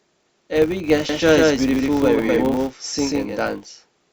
every gesture is beautiful when we move sing and dance